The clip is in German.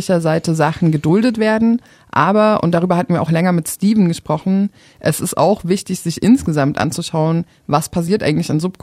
Seite Sachen geduldet werden. Aber, und darüber hatten wir auch länger mit Steven gesprochen, es ist auch wichtig, sich insgesamt anzuschauen, was passiert eigentlich in